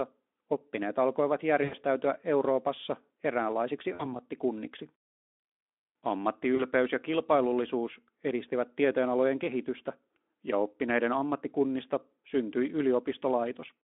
oppineet alkoivat järjestäytyä Euroopassa eräänlaisiksi ammattikunniksi. Ammattiylpeys ja kilpailullisuus edistivät tieteenalojen kehitystä, ja oppineiden ammattikunnista syntyi yliopistolaitos.